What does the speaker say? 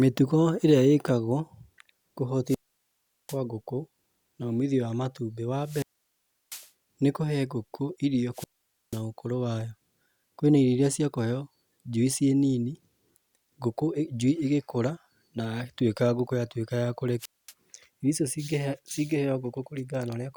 Mitugo ĩrĩa ĩkagwo kũhotithia ngũkũ na umithio wa matumbĩ, wa nĩkũhe ngũkũ irio ũkũrũ wa yo. Kwĩna irio irĩa cia kũheyo njui cĩ nini, ngũkũ njui igĩkũra na ya tuĩka ngũkũ yatuĩka ya kũrekia. Icio ci ngĩheyo ngũkũ kũringana na ũrĩa